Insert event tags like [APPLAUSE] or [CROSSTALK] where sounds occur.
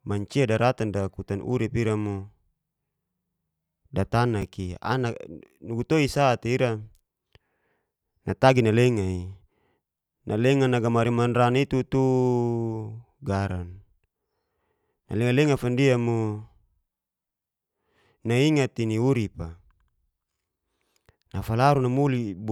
mancia daratan dakutan urip ira bo datanak'i [NOISE] nugu toi sa'te ira natagi nalenga nagamari manrani ira tutuuu garan, naleng leng fandia mo naingat'i ni urip'a nafalari namuli